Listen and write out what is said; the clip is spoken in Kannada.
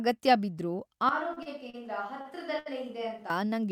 ಅಗತ್ಯ ಬಿದ್ರೂ ಆರೋಗ್ಯ ಕೇಂದ್ರ ಹತ್ರದಲ್ಲೇ ಇದೆ ಅಂತ